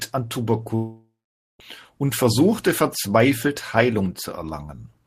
an Tuberkulose und versuchte verzweifelt, Heilung zu erlangen.